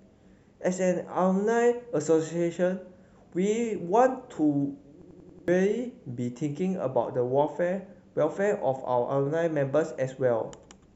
as an alumni association we want to really be thinking about the welfare welfare of our alumni members as well